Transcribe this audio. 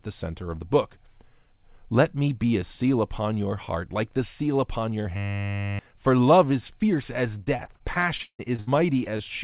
the center of the book. Let me be a seal upon your heart, like the seal upon your For love is fierce as death, passion is mighty as